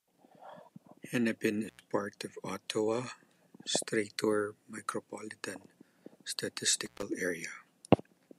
Hennepin is part of the Ottawa-Streator Micropolitan Statistical Area.